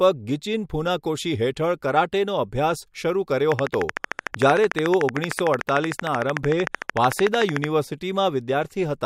Gichin Funakoshi હેઠળ કરાટેનો અભ્યાસ શરૂ કર્યો હતો, જ્યારે તેઓ ઓગણીસસો અડતાલીસના આરંભે વાસેદા યુનિવર્સિટીમાં વિદ્યાર્થી હતા.